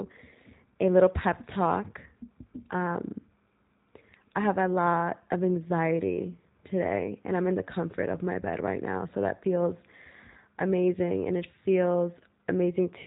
a little pep talk. Um, I have a lot of anxiety today, and I'm in the comfort of my bed right now. So that feels amazing, and it feels amazing